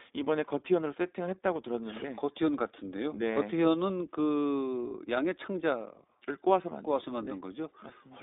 이번에 거티현으로 세팅을 했다고 들었는데 거티현 같은데요. 네. 거티현은 그 양의 창자를 꼬아서 만든 꼬아서 만든 네. 거죠. 맞습니다.